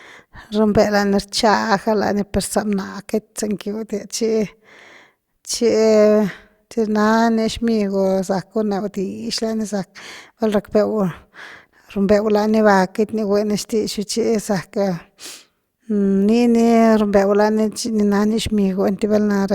runveá laany rchaaga’ laany per sa mna’a cat sa ngiudy chi’-chi’ chinaany shmiguo zak guneu dish laany zak val rakveu rumbeu laany va kty ni gwny shtishu chi zak nini rumbeulani chini nani shmigu enty valnaré